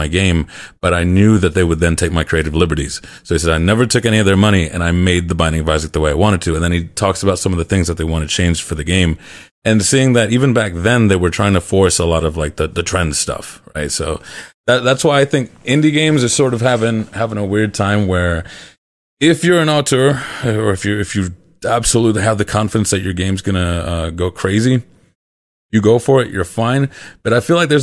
game, but I knew that they would then take my creative liberties. So he said I never took any of their money and I made The Binding of Isaac the way I wanted to. And then he talks about some of the things that they want to change for the game. And seeing that even back then they were trying to force a lot of like the, the trend stuff, right? So that, that's why I think indie games are sort of having having a weird time where if you're an auteur or if you if you absolutely have the confidence that your game's gonna uh, go crazy, you go for it, you're fine. But I feel like there's